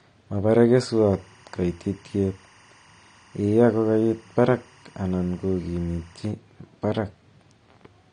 Mabare keswoot kaytityet, iya kokaytit miising anan kokikiminci barak